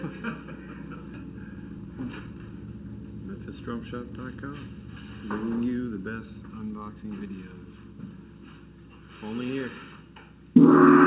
MemphisDrumShop.com, bringing you the best unboxing videos. Only here.